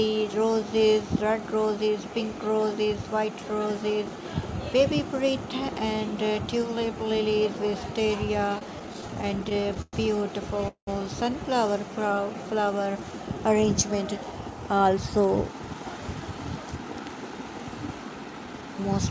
roses, red roses, pink roses, white roses, baby breath and uh, tulip lilies, wisteria and uh, beautiful sunflower flower arrangement also. Most